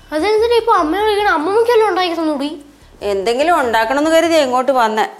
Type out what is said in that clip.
അതെന്തിനാ ഇപ്പൊ അമ്മ വിളിക്കണം അമ്മമ്മക്കെല്ലാം ഉണ്ടാക്കി തന്നൂടി എന്തെങ്കിലും ഉണ്ടാക്കണമെന്ന് കരുതി ഇങ്ങോട്ട് വന്നേ